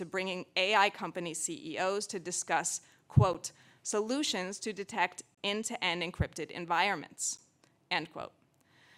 to bringing AI company CEOs to discuss, quote, solutions to detect end-to-end encrypted environments, end quote.